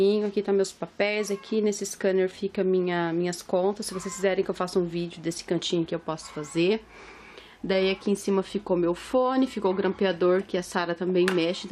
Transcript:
aqui tá meus papéis, aqui nesse scanner fica minha, minhas contas. Se vocês quiserem que eu faça um vídeo desse cantinho aqui, eu posso fazer. Daí aqui em cima ficou meu fone, ficou o grampeador que a Sara também mexe,